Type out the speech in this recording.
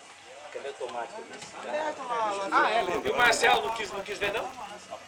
Cadê o tomate? Ah, é, lembra. E o Marcelo não quis, não quis ver, não?